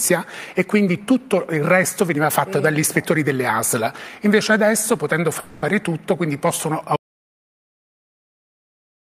e quindi tutto il resto veniva fatto e... dagli ispettori delle ASL. Invece adesso potendo fare tutto, quindi possono